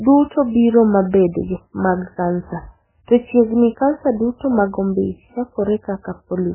duto biro ma bed mag kansa, to chiegni kansa duto mag ombich chakore kaka 'polyps'.